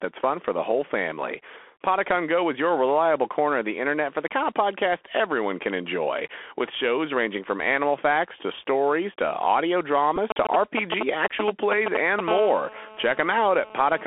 that's fun for the whole family. Podicon Go is your reliable corner of the internet for the kind of podcast everyone can enjoy, with shows ranging from animal facts to stories to audio dramas to RPG actual plays and more. Check them out at